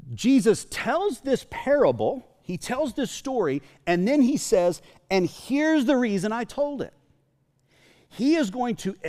Jesus tells this parable, he tells this story, and then he says, and here's the reason I told it. He is going to